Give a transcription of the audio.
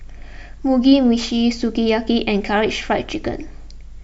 Mugi Meshi Sukiyaki and Karaage Fried Chicken